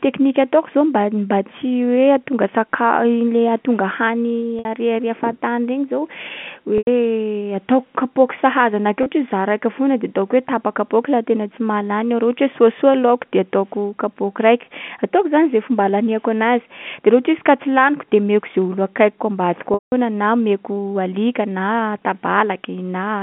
teknika ataoko zao mba- mba tsy hoe hahatonga saka- iny le hahahatonga hany ariàrià fahatany regny zao hoe ataoko kapoaka sahaza anakahy ohatry hoe zaho raika foana de ataoko hoe tapa-kapoaka laha tena tsy mahalany aho, raha ohatra hoe soasoa laoko de ataoko kapoaky raiky. Ataoko zany zay fomba ahalaniako anazy. De raha ohatra izy ka tsy laniko de meko zay olo akaikiko ambadika foana na meko alika, na tabalaky, na